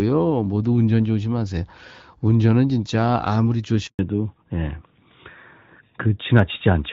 모두 운전 조심하세요. 운전은 진짜 아무리 조심해도, 예. 그, 지나치지 않죠.